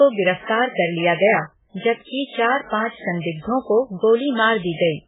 को गिरफ्तार कर लिया गया, जबकि चार पाँच संदिग्धों को गोली मार दी गई।